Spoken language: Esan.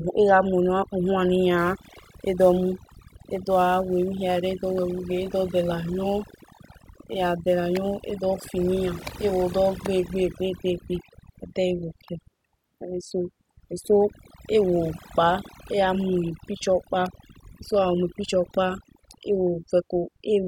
ijan kpu huan nian edomu edogha wel mhi hia bhu ghe edo dela yon egha dela yon edofi nian ewodor gbe-gbe gbe edeghi woke eghai sowu eso eghi kpa eya mui picture kpa eso gha mui picture kpa ewo feko